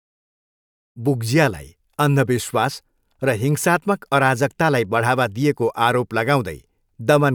कुओमिन्ताङले वुक्जियालाई अन्धविश्वास र हिंसात्मक अराजकतालाई बढावा दिएको आरोप लगाउँदै दमन